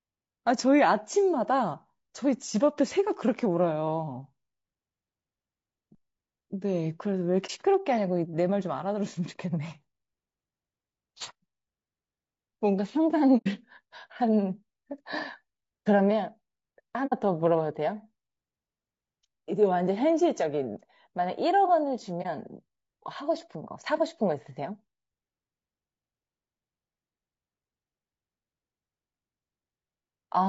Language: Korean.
아, 저희 아침마다 저희 집 앞에 새가 그렇게 울어요. 네, 그래서 왜 이렇게 시끄럽게 하냐고 내 말 좀 알아들었으면 좋겠네. 뭔가 상상을 한, 그러면 하나 더 물어봐도 돼요? 이게 뭐 완전 현실적인. 만약 1억 원을 주면 하고 싶은 거, 사고 싶은 거 있으세요?